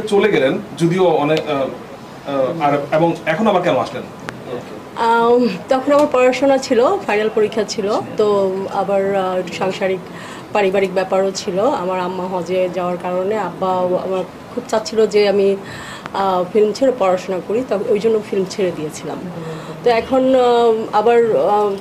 চলে গেলেন যদিও অনেক আর এবং এখন আবার কেন আসলেন তখন আমার পড়াশোনা ছিল ফাইনাল পরীক্ষা ছিল তো আবার সাংসারিক পারিবারিক ব্যাপারও ছিল আমার আম্মা হজে যাওয়ার কারণে আব্বা আমার খুব চাচ্ছিল যে আমি ফিল্ম ছেড়ে পড়াশোনা করি তবে ওই জন্য ফিল্ম ছেড়ে দিয়েছিলাম তো এখন আবার